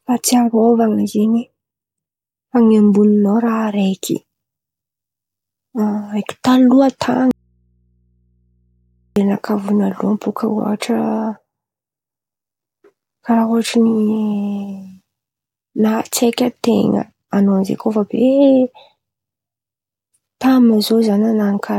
Fatsiarôvan̈a zen̈y, fan̈embonan̈ao raha raiky taloha tan̈y jerinakà vônaloan̈y bôka ohatra karàha ohatra ny nahatsaiky an-ten̈a, an̈ao zen̈y kô fa be hoe: tamin̈ao zaho nan̈ano